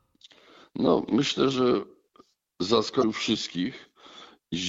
No, myślę, że zaskoczył wszystkich,